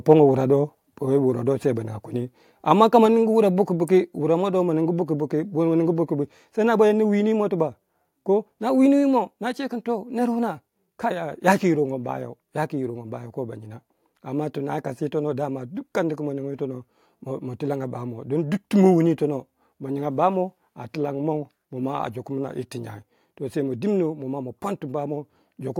ponga wuro do ba ninga kundin kama nin wure bu ki buri don ma nungu buki buki se noh ba yanna windi yi moh tuboh no windi yi moh noche kun her wuna yaku yirongo in bayoh ko boyinah am tu noh leosigu yi tana doma duk kanda ki momungu yi tonoh ma tulanga imba moh don dutu ma wuni ti tonoh ma nyinga inbamoh a tinalg mow mo nua a dukum na yir twi nyoy toh sei ma dimno ma pon tin imba moh